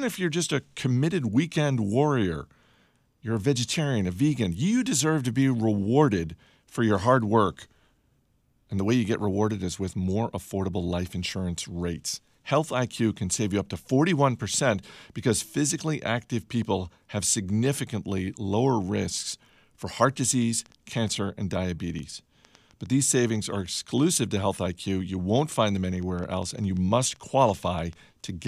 if you're just a committed weekend warrior, you're a vegetarian, a vegan, you deserve to be rewarded for your hard work. And the way you get rewarded is with more affordable life insurance rates. Health IQ can save you up to 41% because physically active people have significantly lower risks for heart disease cancer, and diabetes. But these savings are exclusive to Health IQ. You won't find them anywhere else, and you must qualify to